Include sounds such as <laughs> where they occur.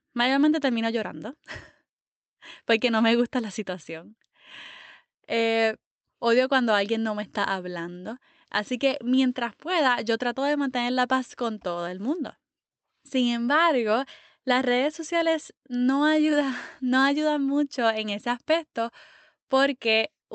Mayormente termino llorando <laughs> porque no me gusta la situación. Eh, odio cuando alguien no me está hablando. Así que mientras pueda, yo trato de mantener la paz con todo el mundo. Sin embargo, las redes sociales no <laughs> ayudan, no mucho en ese aspecto porque